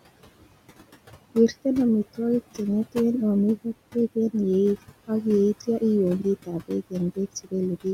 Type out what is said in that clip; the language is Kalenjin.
Wirten omitwogik chengetu en omiik ak beek en yeeik, ak yeityo iun kitab beek en beek chebelebik